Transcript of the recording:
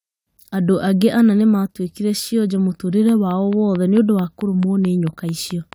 Andũ angĩ ana nĩ matuĩkire cionje mũtũũrĩre wao woothe nĩ ũndũ wa kũrumwo nĩ nyoka icio.